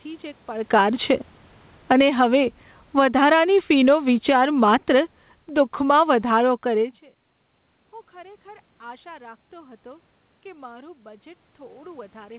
જ એક પડકાર છે, અને હવે વધારાની ફીનો વિચાર માત્ર દુઃખમાં વધારો કરે છે. હું ખરેખર આશા રાખતો હતો કે મારું બજેટ થોડું વધારે હશે.